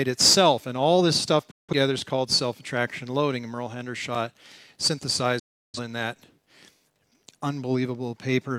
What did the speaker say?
itself. And all this stuff put together is called self attraction loading. And Merle Hendershott synthesized in that unbelievable paper